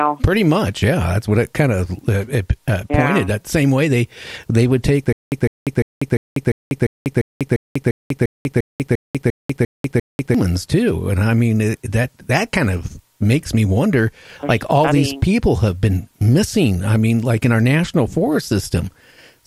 know, pretty much, yeah. That's what it kind of uh, it, uh, pointed. That same way they they would take the humans too. And I mean that that kind of makes me wonder like all I these mean, people have been missing. I mean like in our national forest system,